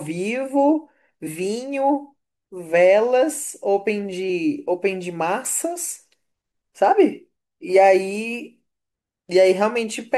vivo, vinho, velas, open de, open de massas. sabe? E aí, e aí realmente